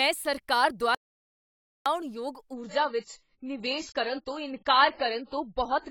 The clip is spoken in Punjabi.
ਸਰਕਾਰ ਦੁਆਰਾ ਨਵਿਆਉਣਯੋਗ ਊਰਜਾ ਵਿੱਚ ਨਿਵੇਸ਼ ਕਰਨ ਤੋਂ ਇਨਕਾਰ ਕਰਨ ਤੋਂ ਬਹੁਤ